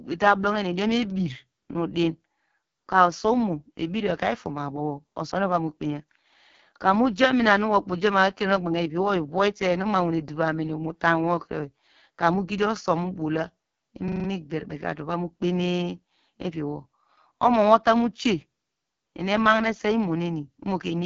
iblohine nu ebir uso ka uso omo ebir yorka ifo mabuwo kamu iviwo ivor uso, omowo utamu tiye, eni emahine se imoneni